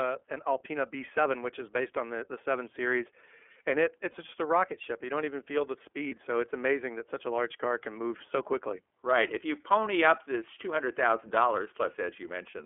a an Alpina B7, which is based on the the seven series, and it it's just a rocket ship. You don't even feel the speed, so it's amazing that such a large car can move so quickly. Right. If you pony up this two hundred thousand dollars plus, as you mentioned,